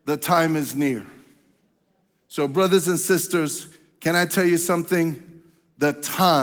the time is near. So, brothers and sisters, can I tell you something? The time